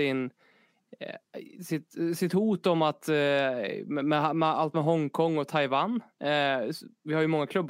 sin eh, sitt, sitt hot om att eh, med, med allt med Hongkong och Taiwan. Eh, vi har ju många klubbar